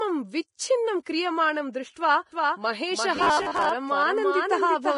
विच्छिन्नं क्रियमाणं दृष्ट्वा महेशः परमानन्दितः अभवत्।